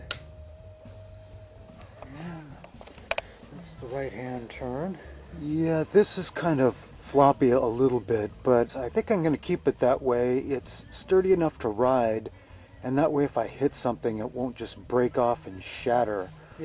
And that's the right hand turn. Yeah, this is kind of floppy a little bit, but I think I'm going to keep it that way. It's sturdy enough to ride, and that way if I hit something, it won't just break off and shatter.